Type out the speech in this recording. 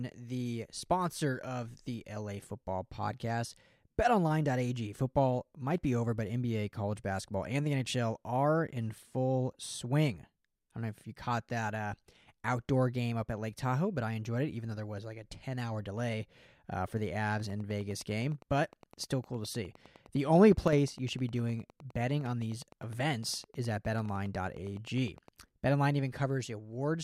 the sponsor of the LA Football Podcast. BetOnline.ag. Football might be over, but NBA, college basketball, and the NHL are in full swing. I don't know if you caught that uh, outdoor game up at Lake Tahoe, but I enjoyed it, even though there was like a 10 hour delay uh, for the Avs and Vegas game. But still cool to see. The only place you should be doing betting on these events is at betonline.ag. BetOnline even covers the awards